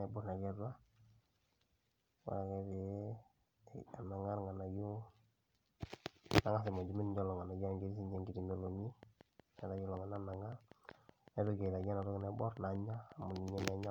naibor natii atua, ore ake pee anang'aa irng'anayio, nang'asa aimujmuj ninye lelo ng'anayio amu ketii sinche enkiti meloni, naitayu lelo nanang'aa, naitoki aitayu enatoki naibor, nanya, amu ninye naa enya